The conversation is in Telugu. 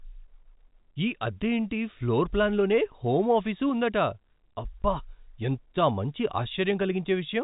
ఈ అద్దె ఇంటి ఫ్లోర్ ప్లాన్లోనే హోమ్ ఆఫీసు ఉందట. అబ్బా! ఎంత మంచి ఆశ్చర్యం కలిగించే విషయం.